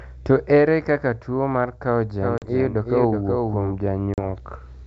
To ere kaka tuo mar Cowgen iyudo ka owuok kuom janyuok?